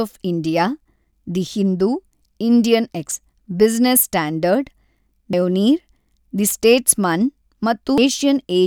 of India, the Hindu, Indian Express, Business standard, Pioneer, the Statesman ಮತ್ತು Asian